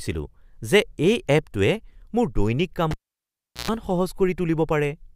হৈছিলো যে এই এপটোৱে মোৰ দৈনিক কামবোৰ ইমান সহজ কৰি তুলিব পাৰে।